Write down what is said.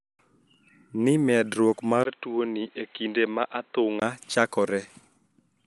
Ni medruok mar tuoni e kinde ma athung`a chakoree